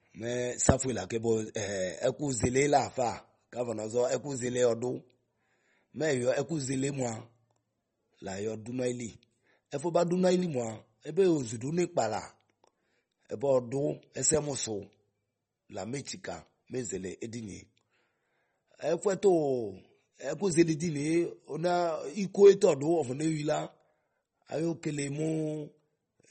nɛɛ safue la kɛbɔ ɛkuʒelee lafa kafɔnɔʒɔ ɛkuʒele ɔdu, mɛyɔ ɛkuʒele mua la yɔdu nayili, ɛfɔbadu nayili nua ebeoʒudu nikpa la, ebɔɔdu ɛsɛmusu, lametsikɣ meʒele edinie.ɛfuɛtuu ɛkuʒilidinie ɔnaɔ ikoetɔdu ofoneyni la, ayokole muu